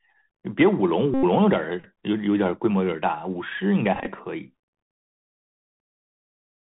别舞龙，龙有点儿有有点儿规模有点儿大，舞狮应该还可以。